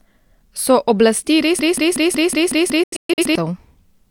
So oblasti res borcev?